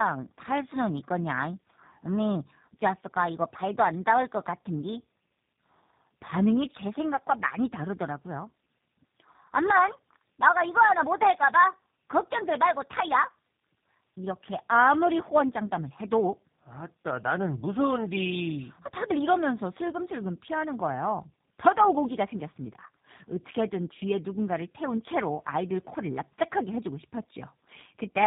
탈 수는 있겠냐? 어미 자스가 이거 발도 안 닿을 것 같은디? 반응이 제 생각과 많이 다르더라고요. 암만 나가 이거 하나 못할까봐 걱정들 말고 타야. 이렇게 아무리 호언장담을 해도 아따 나는 무서운디. 아, 다들 이러면서 슬금슬금 피하는 거예요. 더더욱 오기가 생겼습니다. 어떻게든 뒤에 누군가를 태운 채로 아이들 코를 납작하게 해주고 싶었죠. 그때